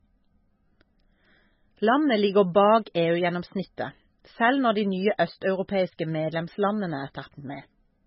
Landet ligger bak EU-gjennomsnittet , selv når de nye østeuropeiske medlemslandene er tatt med.